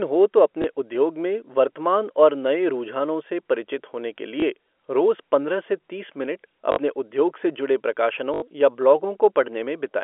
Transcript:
हो तो अपने उद्योग में वर्तमान और नए रुझानों से परिचित होने के लिए रोज़ पंद्रह से तीस मिनट अपने उद्योग से जुड़े प्रकाशनों या ब्लॉगों को पढने में बिताएँ।